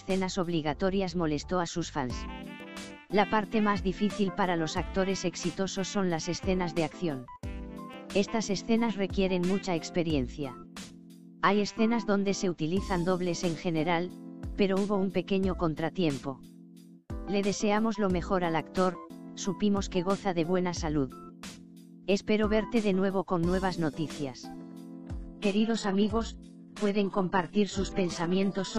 escenas obligatorias molestó a sus fans. La parte más difícil para los actores exitosos son las escenas de acción. Estas escenas requieren mucha experiencia. Hay escenas donde se utilizan dobles en general, pero hubo un pequeño contratiempo. Le deseamos lo mejor al actor, supimos que goza de buena salud. Espero verte de nuevo con nuevas noticias. Queridos amigos, pueden compartir sus pensamientos